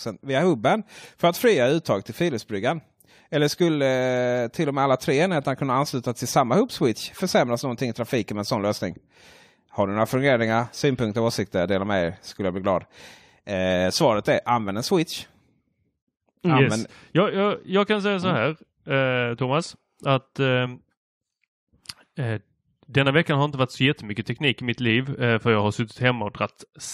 via hubben för att fria uttag till Philips-bryggan. Eller skulle eh, till och med alla tre enheterna kunna ansluta till samma hubb-switch? Försämras någonting i trafiken med en sån lösning? Har du några funderingar, synpunkter och åsikter? Dela med er, skulle jag bli glad. Eh, svaret är använd en switch. Mm. Använd... Yes. Jag, jag, jag, kan säga så här, eh, Thomas. Att eh, eh denna veckan har inte varit så jättemycket teknik i mitt liv eh, för jag har suttit hemma och dragit